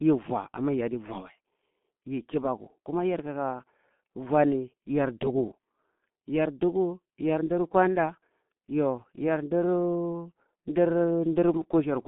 yi vua, amma ya di vua wei yi kiɓaku kuma yar kaka vwa ni yarduku, yar duku yar ndir kwandə yo ya ndiru ndiru ndir ndir kuhir